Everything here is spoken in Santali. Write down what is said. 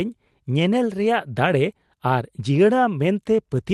ᱧᱮᱱᱮᱞ ᱨᱮᱭᱟᱜ ᱫᱟᱲᱮ ᱟᱨ ᱡᱤᱭᱟᱹᱲᱟ ᱢᱮᱱᱛᱮ ᱯᱟᱹᱛᱭᱟᱹᱣ